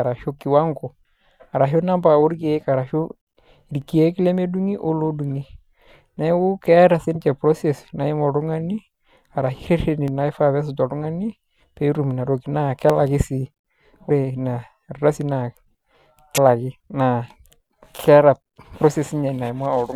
arashu kiwang'o, arashu enamba olkeek arashu ilkeek odung'i o lemedung'i. Neaku keata sii ninche process naim oltung'ani arashu ireteni oishaa neimaa oltung'ani peetum ina toki naa kelaki sii. Ore ina ardasi naa kelaki naa keata sii ninye process naimaa